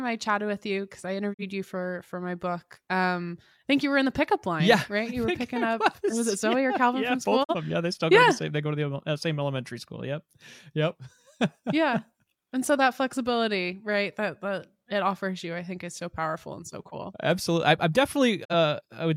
I chatted with you because I interviewed you for for my book. Um, I think you were in the pickup line, yeah, right? You were picking up was. it Zoe yeah, or Calvin yeah, from school? Both them. Yeah, they still go yeah. to the same. They go to the uh, same elementary school. Yep, yep. yeah, and so that flexibility, right? That that it offers you i think is so powerful and so cool absolutely I, am definitely uh, i would